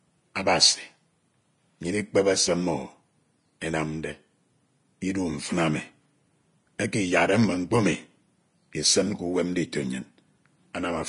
Abasi, nnyin ikpebe se mmo enamde idu mfin ami eke iyakde mme mkpo emi isin ke uwem ndito nnyin, anam